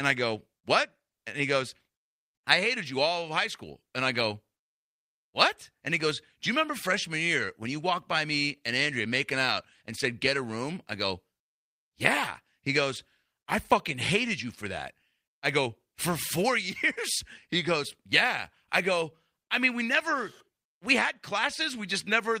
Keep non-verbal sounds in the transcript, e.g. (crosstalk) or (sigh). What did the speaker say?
I go, What? And he goes, I hated you all of high school. And I go, What? And he goes, Do you remember freshman year when you walked by me and Andrea making out and said, Get a room? I go, Yeah. He goes, I fucking hated you for that. I go, For four (laughs) years? He goes, Yeah. I go, I mean, we never, we had classes. We just never,